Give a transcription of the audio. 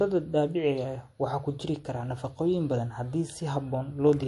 Cuntada dabiiciga ah waxaa ku jiri kara nafaqooyin badan haddii si habboon loo